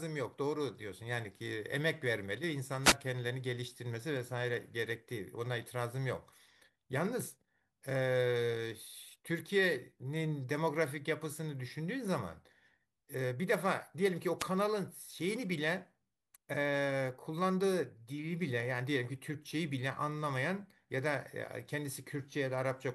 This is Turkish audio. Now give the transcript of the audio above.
yok. Doğru diyorsun. Yani ki emek vermeli, insanlar kendilerini geliştirmesi vesaire gerektiği. Ona itirazım yok. Yalnız eee, Türkiye'nin demografik yapısını düşündüğün zaman Ee, bir defa diyelim ki o kanalın şeyini bile e, kullandığı dili bile yani diyelim ki Türkçeyi bile anlamayan ya da e, kendisi Kürtçe ya da Arapça